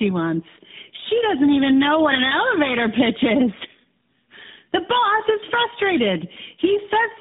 wants. She doesn't even know what an elevator pitch is. The boss is frustrated. He says